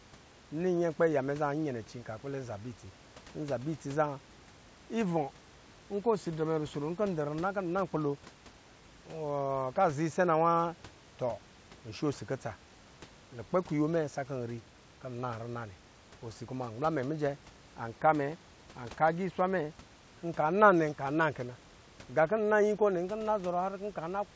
nkpi aya mɛ a inyɛnɛ cɛ nka kpɛlɛ za bɛ itsi, nza bɛ itsi za ivɔ kɔ osi drɛm ruso no hkɔ ndɔ runa nkpilo nkɔ azaa isɛ nawa tɔ nsho osi kutsa lukpɛ kuyo mɛ sakɔ nri kɔ nna rina nɛ osi kuma amla mɛ mijɛ anka mɛ, anka agi swa mɛ nka nannɛ nka nan kɛ na gan kɔ nnan yikɔ nɛ nkɔ nna zɔrɔ kɔ